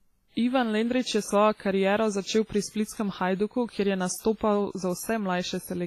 Ivan Lendrić je svojo kariero začel pri splitskem Hajduku, kjer je nastopal za vse mlajše